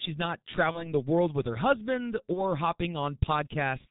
she's not traveling the world with her husband or hopping on podcasts